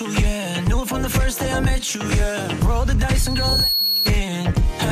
yeah. Knew it from the first day I met you, yeah. Roll the dice and girl, let me in.